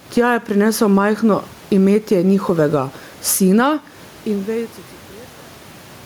Tja je prinesel majhno imetje njihovega sina in vejico ciprese